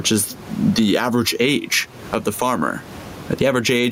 which is the average age of the farmer. The average age